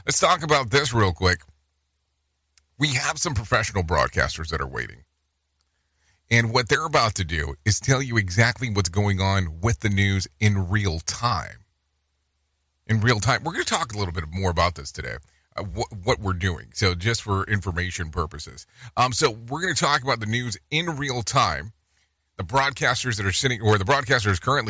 Let's talk about this real quick. We have some professional broadcasters that are waiting. And what they're about to do is tell you exactly what's going on with the news in real time. In real time. We're going to talk a little bit more about this today. Uh, what, what we're doing. So just for information purposes. Um, so we're going to talk about the news in real time. The broadcasters that are sitting, or the broadcaster is currently